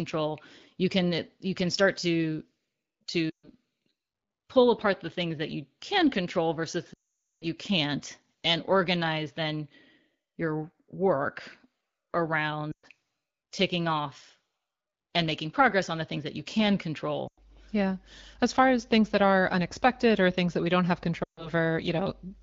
control you can you can start to to pull apart the things that you can control versus the you can't and organize then your work around ticking off and making progress on the things that you can control yeah. As far as things that are unexpected or things that we don't have control over, you know,